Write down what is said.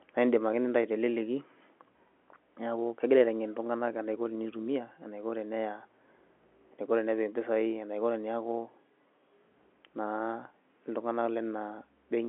naa aidim ake nintayu teleleki neeku kegirai aiteng'en iltung'anak enaiko tenitumia enaiko tenepik impisaai enaiko teneeku naa iltung'anak lena benki